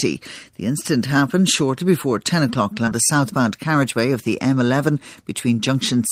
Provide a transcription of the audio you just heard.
The incident happened shortly before 10 o'clock the southbound carriageway of the M11 between junction